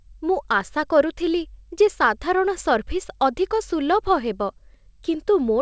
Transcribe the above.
ମୁଁ ଆଶା କରୁଥିଲି ଯେ ସାଧାରଣ ସର୍ଭିସ୍ ଅଧିକ ସୁଲଭ ହେବ, କିନ୍ତୁ ମୋଟ